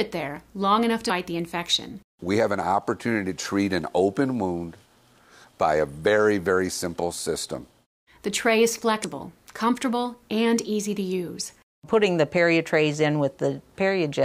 it there long enough to fight the infection. We have an opportunity to treat an open wound by a very, very simple system. The tray is flexible, comfortable, and easy to use. Putting the perio trays in with the